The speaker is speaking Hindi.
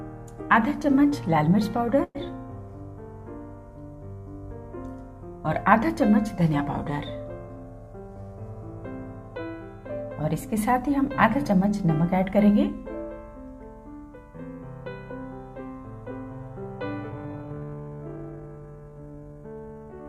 आधा चम्मच लाल मिर्च पाउडर और आधा चम्मच धनिया पाउडर और इसके साथ ही हम आधा चम्मच नमक ऐड करेंगे